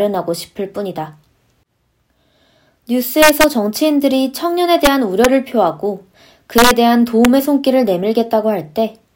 마련하고 싶을 뿐이다. 뉴스에서 정치인들이 청년에 대한 우려를 표하고 그에 대한 도움의 손길을 내밀겠다고 할 때